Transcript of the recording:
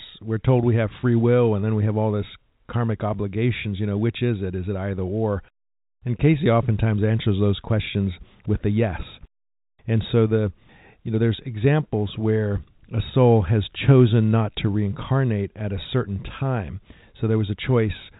it's we're told we have free will, and then we have all this karmic obligations. You know, which is it? Is it either or? And Cayce oftentimes answers those questions with a yes. And so the you know there's examples where a soul has chosen not to reincarnate at a certain time. So there was a choice